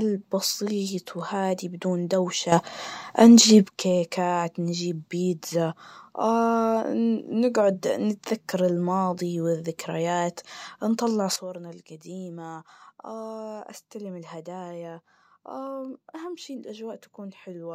بسيط وهادي بدون دوشة, إنجيب كيكات, نجيب بيتزا, نقعد نتذكر الماضي والذكريات, نطلع صورنا الجديمة, أستلم الهدايا, أهم شي الأجواء تكون حلوة,